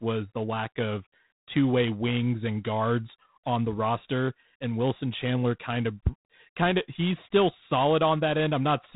was the lack of two-way wings and guards on the roster and Wilson Chandler kind of kind of he's still solid on that end. I'm not